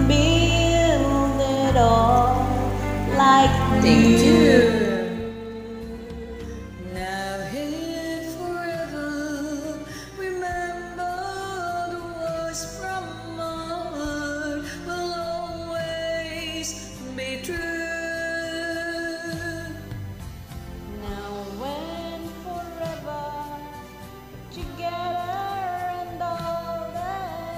build it all like things.